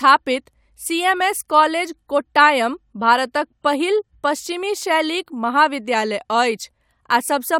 स्थापित, CMS. College Kottayam, भारतक पहिल, पश्चिमी शैलीक महाविद्यालय अछि, आ सबसँ